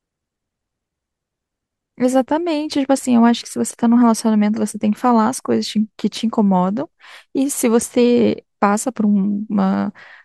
Exatamente, tipo assim, eu acho que se você tá num relacionamento, você tem que falar as coisas te- que te incomodam. E se você passa por um- uma,